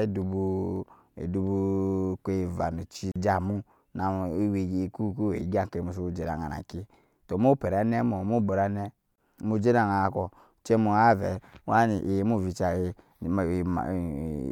dubu guava nu cɛ ga jamu namu kiwɛ gyan kɛ mu su jɛda agan na kɛ tɔɔ mu pɛt anɛ mɔɔ mubɔɔt anɛ mu jɛda agan kɔɔ cɛmu anɛ wami e mu vidaa e